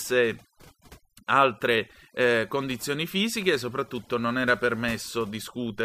altre eh, condizioni fisiche e soprattutto non era permesso discutere